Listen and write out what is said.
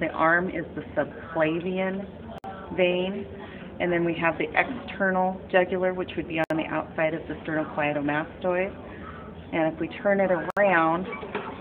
the arm is the subclavian vein. And then we have the external jugular, which would be on the outside of the sternocleidomastoid. And if we turn it around,